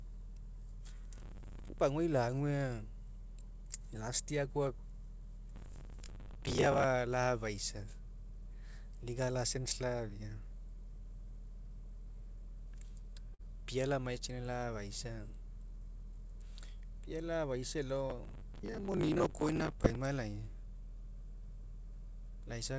Paguai lague aga last year leoa iop pia afa la'afaisa pia license lafia pia kiniaseina la'afaisa. Pia la'afaisa elao pia monine okoioina fauna laisa laisa